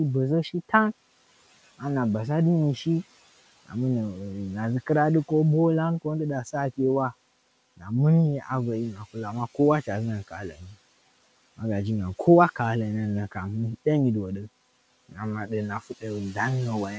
bəzəshi tanana bazadɨshing hɨna dzi kɨradɨ ko bolandɨɗa sayechi ula hɨna mɨnɨn avə’i hɨna kula kəwa hɨda dzɨngən ka lənə ma ga jingən kowoka lənən kambu hɨn hidəngi dɨhoɗə hɨn a maɗə hina fuɗə dannə walpi